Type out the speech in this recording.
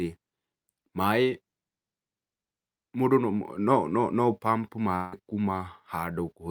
maĩ mũndũ, no no no ũpump kuma handũ